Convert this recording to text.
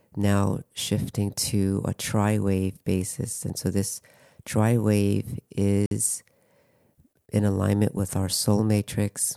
now shifting to a tri wave basis. And so this tri wave is in alignment with our soul matrix.